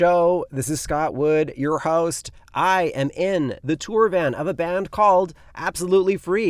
show. This is Scott Wood, your host. I am in the tour van of a band called Absolutely Free.